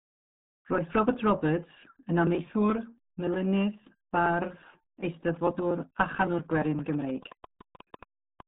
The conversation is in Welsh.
Roedd Robert Roberts yn amaethwr, melinydd, bardd, eisteddfodwr a chanwr gwerin Gymreig.